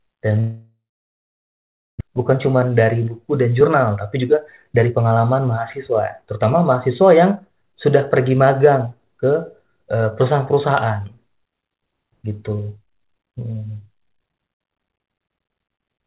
Dan bukan cuma dari buku dan jurnal, tapi juga dari pengalaman mahasiswa, terutama mahasiswa yang sudah pergi magang ke eh, perusahaan-perusahaan gitu. Hmm,